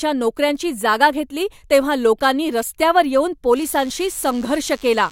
नोकऱ्यांची जागा घेतली तेव्हा लोकांनी रस्त्यावर येऊन पोलिसांशी संघर्ष केला.